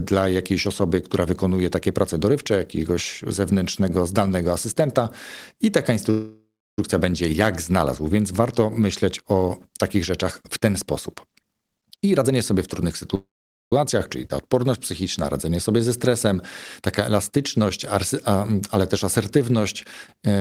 dla jakiejś osoby, która wykonuje takie prace dorywcze, jakiegoś zewnętrznego, zdalnego asystenta i taka instrukcja będzie jak znalazł, więc warto myśleć o takich rzeczach w ten sposób. I radzenie sobie w trudnych sytuacjach, czyli ta odporność psychiczna, radzenie sobie ze stresem, taka elastyczność, ale też asertywność,